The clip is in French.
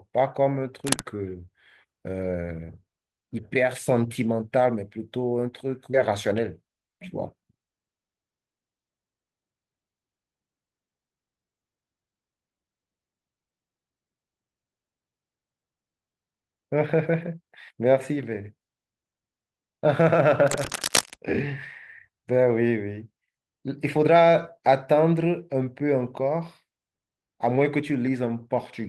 pas comme un truc. euh, euh, hyper sentimental, mais plutôt un truc hyper rationnel, tu vois. Merci, Ben. Ben oui, oui. Il faudra attendre un peu encore, à moins que tu lises en portugais.